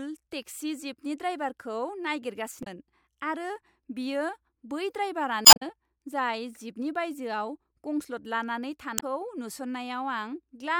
taxi जीपनि ड्राइभारखौ नागिरगासिनोमोन आरो बियो बै ड्राइभारानो जाय जीपनि बायजोआव गसंद्लानानै थानायखौ नुसन्नायाव आं